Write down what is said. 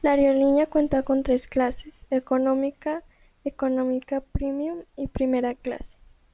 La aerolínea cuenta con tres clases: económica, económica premium y primera clase.